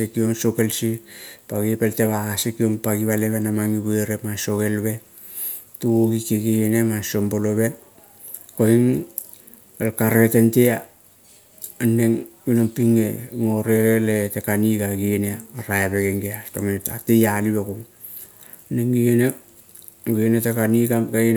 mang sogel pie sagoi pel tevah a sie giong pagiva leve namang i buere mang sogel ve. Togi kegene mang sombolove, koing el karege tente ah. Neng genong ping eh, gorere le te kaniga raive genge ah tong teialive kong. Neng gene, gene te kaniga